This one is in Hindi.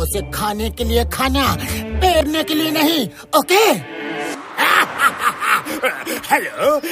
समोसे खाने के लिए खाना पेट भरने के लिए नहीं ओके हेलो